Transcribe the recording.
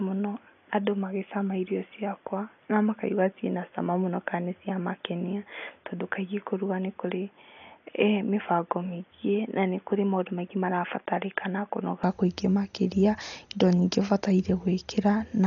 mũno andũ magĩcama irio ciakwa na makaigua ciĩna cama mũno, kana nĩ ciamakenia. Tondũ kaingĩ kũruga nĩ kũrĩ mĩbango mĩingĩ, na nĩ kũrĩ maũndũ maĩngĩ marabatarĩkana, kũnoga makĩria, indo nyingĩ ũbatataire gwĩkĩra na